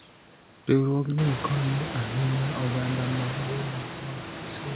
riwruogni konyo ahinya oganda ma boma ma Kisumo